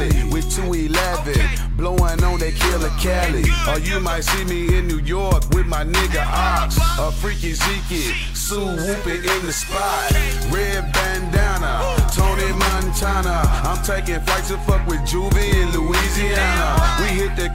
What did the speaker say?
with 211, blowing on that killer Cali. Or you might see me in New York with my nigga Ox, a freaky Zeke, Sue whooping in the spot, red bandana, Tony Montana. I'm taking flights to fuck with Juvie in Louisiana. We hit the